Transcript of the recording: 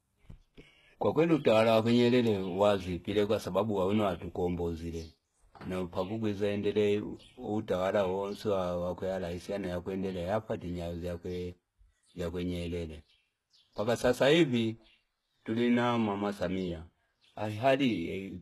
kwakweli utawala wakwe Nyerere wazipaire kwasababu aunowatukombozire na mpaka kuzaendalea utawala wensi wakwe yaraisi yano yakwendelea yafata nyayo zyakwe Nyerere mpaka sasahiv tuli na mama samia hali hali